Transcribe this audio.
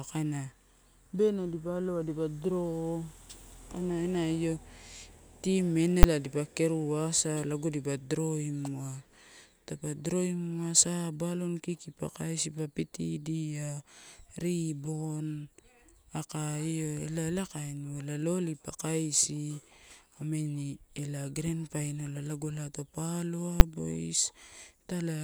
kaina ben a dipa aloa dipa draw, kaina ena io team enala dipa kenua asai lago dipa drawimua. Tadipa drawimua sa balloon kiki pa kaisia pa pitidia, ribbon aka io ela, ela kainiuwa. Ela lolly pa kaisia amini ela grand final ai, lago ela taupa aloa boys, italai